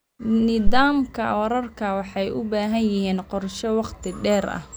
Nidaamyada waraabka waxay u baahan yihiin qorshe wakhti dheer ah.